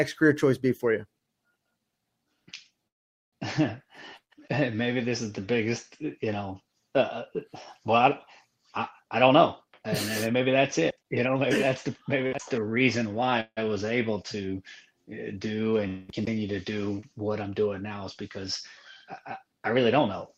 next career choice be for you? Maybe this is the biggest. You know, uh, uh well, I, I, I don't know. And, maybe that's it. You know, maybe that's the maybe that's the reason why I was able to eh, do and continue to do what I'm doing now is because I, I really don't know.